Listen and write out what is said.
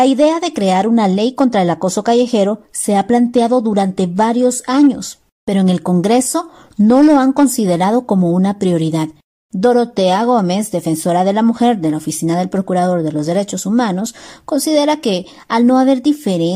idea de crear una ley contra el acoso callejero se ha planteado durante varios años, pero en el Congreso no lo han considerado como una prioridad. Dorotea Gómez, defensora de la mujer de la Oficina del Procurador de los Derechos Humanos, considera que, al no haber diferencia